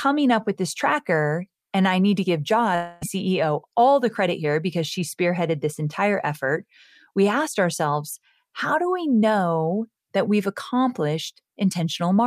coming up with this tracker, and I need to give Jaws, CEO, all the credit here because she spearheaded this entire effort, we asked ourselves, how do we know that we've accomplished intentional